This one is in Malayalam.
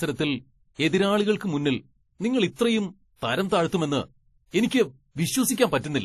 മത്സരത്തിൽ എതിരാളികൾക്ക് മുന്നിൽ നിങ്ങൾ ഇത്രയും തരംതാഴ്ത്തുമെന്ന് എനിക്ക് വിശ്വസിക്കാൻ പറ്റുന്നില്ല.